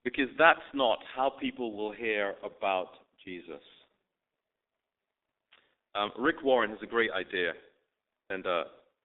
because that's not how people will hear about Jesus. Um, Rick Warren has a great idea, and uh,